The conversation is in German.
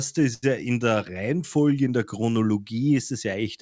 erste, ist ja in der Reihenfolge, in der Chronologie ist es ja eigentlich der